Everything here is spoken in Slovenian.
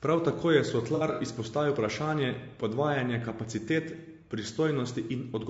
Prav tako je Sotlar izpostavil vprašanje podvajanja kapacitet, pristojnosti in